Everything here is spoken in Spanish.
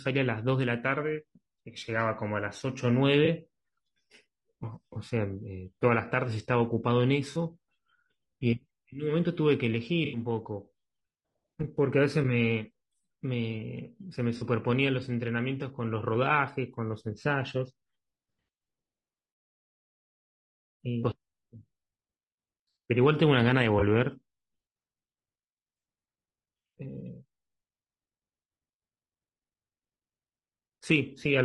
salía a las 2 de la tarde, eh, llegaba como a las 8 o 9, o, o sea, eh, todas las tardes estaba ocupado en eso, y en un momento tuve que elegir un poco, porque a veces me, me- se me superponían los entrenamientos con los rodajes, con los ensayos, y- pero igual tengo una gana de volver. eh, sí, sí, a